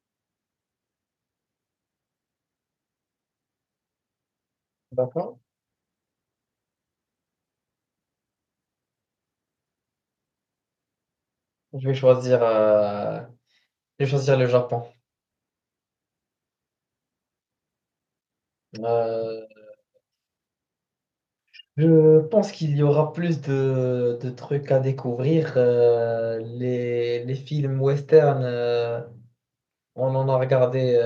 D'accord. Je vais choisir, euh, je vais choisir le Japon. Euh, je pense qu'il y aura plus de, de trucs à découvrir. euh, les, les films western On en a regardé,